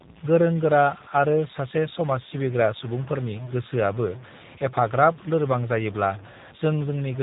गोरों गोरा आरो सासे समाज सिबिग्रा सुबुंफोरनि गोसोआनो एफाग्राब लोरबां जायोब्ला जों जोंनि